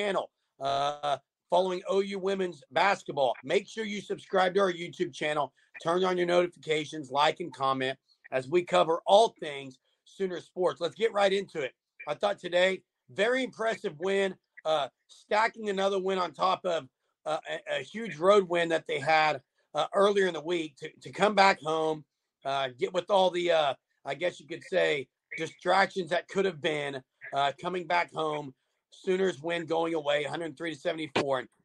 channel. Uh, following OU women's basketball. Make sure you subscribe to our YouTube channel, turn on your notifications, like and comment as we cover all things Sooner sports. Let's get right into it. I thought today, very impressive win, uh, stacking another win on top of uh, a, a, huge road win that they had uh, earlier in the week to, to come back home, uh, get with all the, uh, I guess you could say, distractions that could have been uh, coming back home. Sooners win going away 103 to 74. And